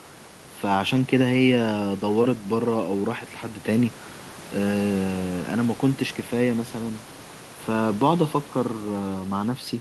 فعشان كده هي دورت بره او راحت لحد تاني آه، انا ما كنتش كفاية مثلا فبقعد افكر آه، مع نفسي